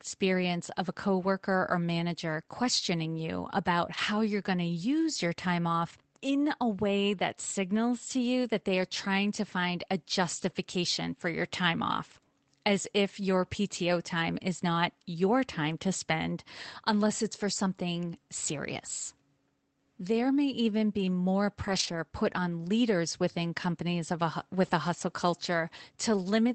experience of a coworker or manager questioning you about how you're going to use your time off in a way that signals to you that they are trying to find a justification for your time off, as if your PTO time is not your time to spend unless it's for something serious. There may even be more pressure put on leaders within companies of a, with a hustle culture to limit